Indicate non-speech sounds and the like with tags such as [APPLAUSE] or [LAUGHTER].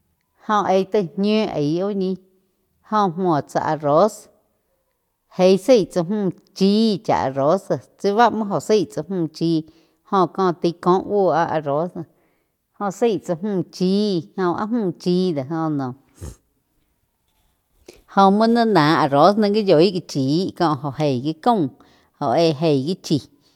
jo aig tai ñiu aig úh ñi. Jó múo tsá arroz eig zaí tsá múh chí chá arroz doh tsi bá muo óh zaí tsá múh chí jó có taí koh búo áh arroz joh zaí chá múh chí jóh áh muh chi do joh no [NOISE] jóh muo náih na arroz ni gá yoih gá chíh cóh go geí gi caum óh éh geih gi chí